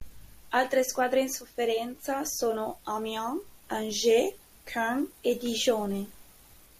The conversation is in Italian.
Altre squadre in sofferenza sono Amiens, Angers, Caen e Digione.